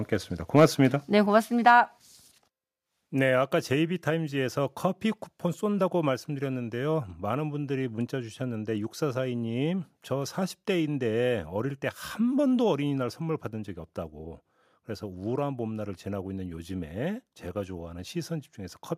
함께했습니다. 고맙습니다. 네, 고맙습니다. 네, 아까 JB타임즈에서 커피 쿠폰 쏜다고 말씀드렸는데요. 많은 분들이 문자 주셨는데 6442님, 저 40대인데 어릴 때 한 번도 어린이날 선물 받은 적이 없다고. 그래서 우울한 봄날을 지나고 있는 요즘에 제가 좋아하는 시선 집중해서 커피